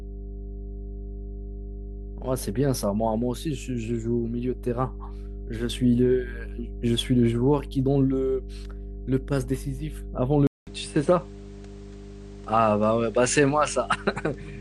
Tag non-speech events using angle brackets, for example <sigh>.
Ouais, c'est bien ça. Moi, moi aussi, je, je joue au milieu de terrain. Je suis le, je suis le joueur qui donne le Le passe décisif avant le but, tu sais ça? Ah bah ouais, bah c'est moi ça. <laughs>